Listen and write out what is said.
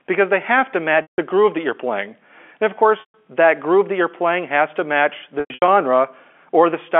because they have to match the groove that you're playing. And of course, that groove that you're playing has to match the genre or the style